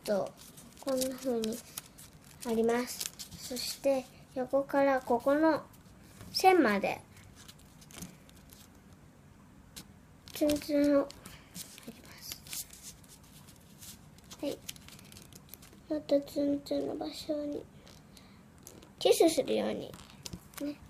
とこんな風にありますそして横からここの線までツンツンをはりますはいまたツンツンの場所にキスするようにね